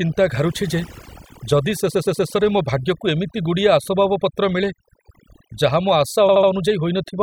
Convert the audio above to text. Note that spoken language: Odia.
ଚିନ୍ତା ଘାରୁଛି ଯେ ଯଦି ଶେଷରେ ମୋ ଭାଗ୍ୟକୁ ଏମିତି ଗୁଡ଼ିଏ ଆସବାବପତ୍ର ମିଳେ, ଯାହା ମୋ ଆଶା ଅନୁଯାୟୀ ହୋଇନଥିବ!